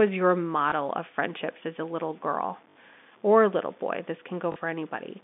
was your model of friendships as a little girl or a little boy? This can go for anybody.